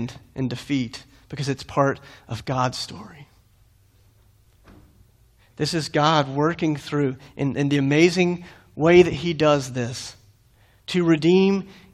in defeat because it's part of God's story. This is God working through in, in the amazing way that He does this to redeem